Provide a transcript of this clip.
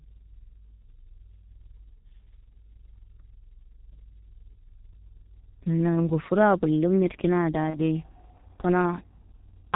ningofuraa gullu njedikina daa geyi. Kuna